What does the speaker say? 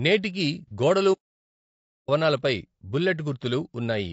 నేటికీ గోడలు భవనాలపై బుల్లెట్ గుర్తులు ఉన్నాయి.